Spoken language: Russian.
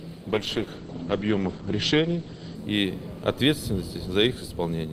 больших объемов решений и ответственности за их исполнение.